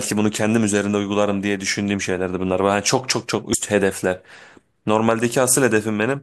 belki bunu kendim üzerinde uygularım diye düşündüğüm şeylerdi bunlar. Yani çok çok çok üst hedefler. Normaldeki asıl hedefim benim